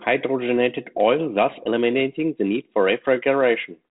hydrogenated oil, thus eliminating the need for refrigeration.